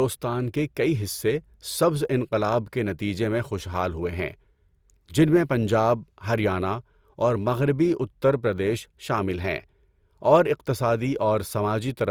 ہندوستان کے کئی حصے سبز انقلاب کے نتیجے میں خوشحال ہوئے ہیں، جن میں پنجاب، ہریانہ اور مغربی اتر پردیش شامل ہیں، اور اقتصادی اور سماجی